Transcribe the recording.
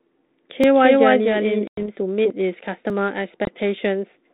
K Y Jelly aims to meet its customer expectations